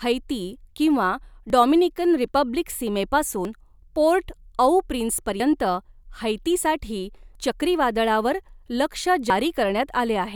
Haiti किंवा Dominican Republic सीमेपासून Port au प्रिन्सपर्यंत हैतीसाठी चक्रीवादळावर लक्ष जारी करण्यात आले